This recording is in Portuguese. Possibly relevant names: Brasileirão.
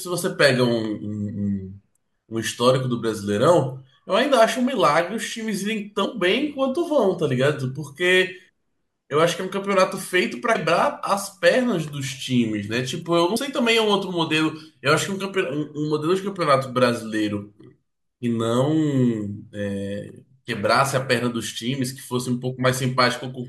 você pega um, um, um- um histórico do Brasileirão, eu ainda acho um milagre os times irem tão bem quanto vão, tá ligado? Porque eu acho que é um campeonato feito para quebrar as pernas dos times, né? Tipo, eu não sei também um outro modelo. Eu acho que um, campe- um um modelo de campeonato brasileiro e não é, quebrasse a perna dos times, que fosse um pouco mais simpático com o